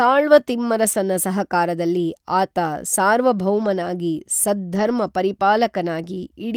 ಸಾಳ್ವ ತಿಮ್ಮರಸನ ಸಹಕಾರದಲ್ಲಿ ಆತ ಸಾರ್ವಭೌಮನಾಗಿ ಸದ್ಧರ್ಮ ಪರಿಪಾಲಕನಾಗಿ ಇಡೀ